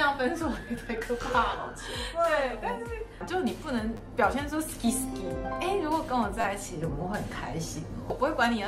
样分手也太可怕了，对。但是就你不能表现出 ski ski，哎，如果跟我在一起，我会很开心，我不会管你要